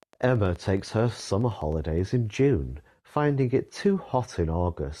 Emma takes her summer holidays in June, finding it too hot in August